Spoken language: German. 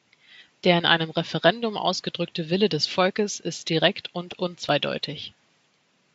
Der in einem Referendum ausgedrückte Wille des Volkes ist direkt und unzweideutig.